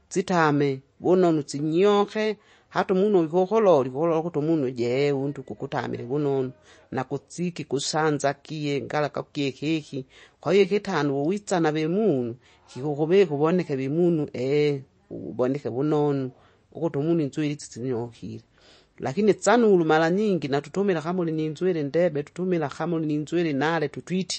tsitame, wunon tsinyohe, hatu munu wihuhulole huhulol kutumunu je untu kukutamile wununu, na kutsiki kusanzagiye ngala gukye hihi, kwaiyo ikitanu wuwitsana vemunu, hihuhuvihu wonehe vemunu ubonihe wununu, uhutu munu nzwili itsi tsinyohile, lakini tsanulu mala nyingi natutumila hamulini nzwili ndebe tutumila hamnu ulini nzwili nale tutwitiva,